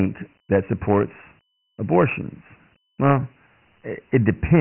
that supports abortions? Well, it,